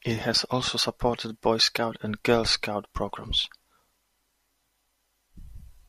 It has also supported Boy Scout and Girl Scout programs.